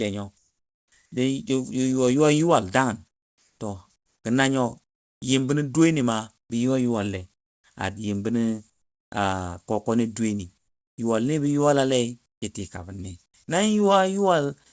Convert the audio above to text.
ja yuwa yuwa yuwal ddanəngən yim bəno dwiyini ma bə yuwa yuwal a koko ni dwiyeni yuwal ni bə yuwa lei tikabən ne yuwal